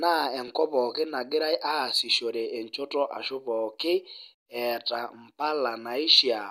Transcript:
naa enkop pooki nagirai aasishore enchoto ashu pooki eeta mpala naishia